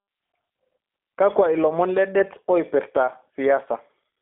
kakua ilomon ledet oipirta siasa